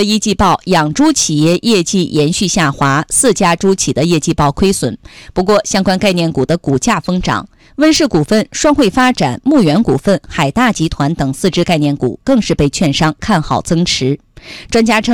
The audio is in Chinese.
一季报，养猪企业业绩延续下滑，四家猪企的业绩报亏损。不过，相关概念股的股价疯涨，温氏股份、双汇发展、牧原股份、海大集团等四只概念股更是被券商看好增持。专家称，